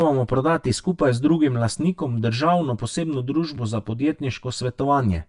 prodati skupaj z drugim lastnikom, državno Posebno družbo za podjetniško svetovanje.